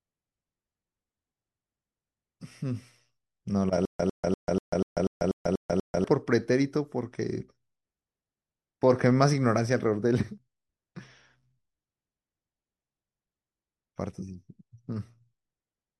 Hmm, No, la, por pretérito porque, porque hay más ignorancia alrededor del participio. Hmm,